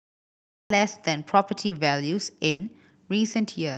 less than property values in recent